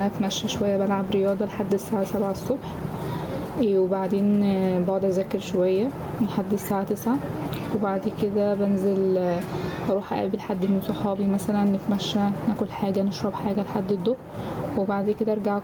أنا اتمشى شوية بلعب رياضة لحد الساعة سبعة الصبح وبعدين بقعد اذاكر شوية لحد الساعة تسعة وبعد كده بنزل اروح أقابل حد من صحابي مثلا نتمشى ناكل حاجة نشرب حاجة لحد الضهر وبعد كده ارجع